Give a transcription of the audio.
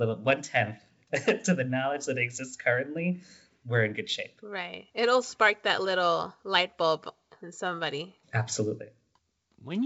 little one tenth to the knowledge that exists currently, we're in good shape. Right. It'll spark that little light bulb in somebody. Absolutely. When